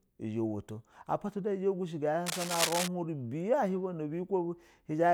zha bauto pata du ahizha nagushɛ may a ruha rɛbyɛ ya ahaba na buyi kwo bu, hin zha